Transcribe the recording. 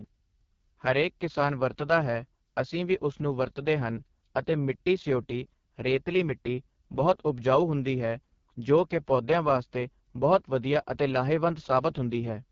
ਹਰੇਕ ਕਿਸਾਨ ਵਰਤਦਾ ਹੈ ਅਸੀਂ ਵੀ ਉਸ ਨੂੰ ਵਰਤਦੇ ਹਨ ਅਤੇ ਮਿੱਟੀ ਸਿਓਟੀ ਰੇਤਲੀ ਮਿੱਟੀ ਬਹੁਤ ਉਪਜਾਊ ਹੁੰਦੀ ਹੈ ਜੋ ਕਿ ਪੌਦਿਆਂ ਵਾਸਤੇ ਬਹੁਤ ਵਧੀਆ ਅਤੇ ਲਾਹੇਵੰਦ ਸਾਬਤ ਹੁੰਦੀ ਹੈ